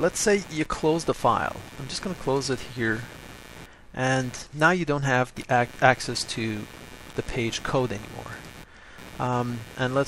let's say you close the file. I'm just going to close it here and now you don't have the ac access to the page code anymore. Um, and let's